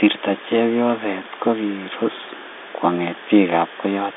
chepnyoset kogirus kwonget bikaap koyoto